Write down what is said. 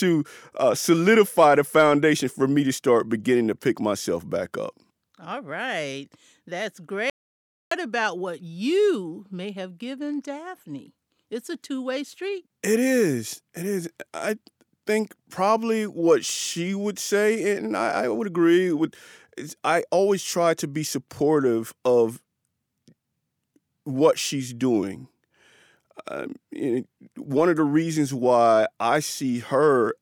to uh, solidify the foundation for me to start beginning to pick myself back up. All right. That's great. what about what you may have given Daphne? It's a two way street. It is. It is. I think probably what she would say, and I, I would agree with, I always try to be supportive of what she's doing um, one of the reasons why I see her